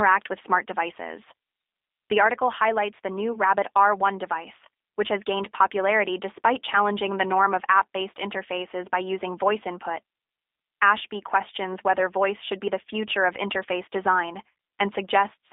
interact with smart devices. The article highlights the new Rabbit R1 device, which has gained popularity despite challenging the norm of app based interfaces by using voice input. Ashby questions whether voice should be the future of interface design and suggests